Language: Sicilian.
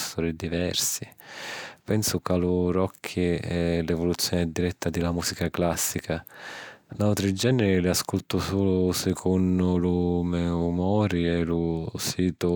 stori diversi. Pensu ca lu rockky è l’evoluzioni diretta di la mùsica clàssica. L'àutri gèneri li ascutu sulu secunnu lu me umuri o lu situ